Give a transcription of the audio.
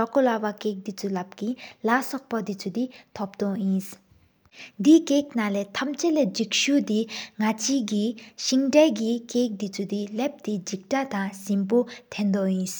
དེ་ལེ་ཀྲོ་ཀོ་ལ་བ་ལབཀུན་དྲི་ཆུ་ལ་སོག་པོ། དྲི་ཆུ་དི་ཐོབ་ཏོ་ཨིན། དེ་ཀེཀ་ན་ཐམ་ཆ་ལེ་ཟེཀ་ཆུ་དི་ནག་ཆི་གི། སིནད་གི་ཀེཀ་དྲི་ཆུ་དི་ལབ་ཏེ་ཟིགར་་ཐང། སིམ་པོ་ཐེན་ཏོ་ཨིནས།